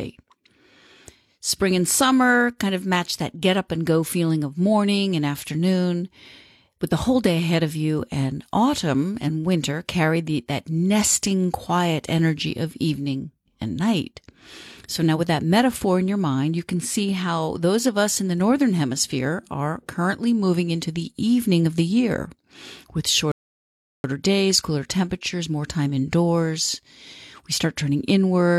Spring and summer kind of match that get up and go feeling of morning and afternoon with the whole day ahead of you, and autumn and winter carry the, that nesting quiet energy of evening and night. So now with that metaphor in your mind, you can see how those of us in the northern hemisphere are currently moving into the evening of the year with shorter days, cooler temperatures, more time indoors. We start turning inward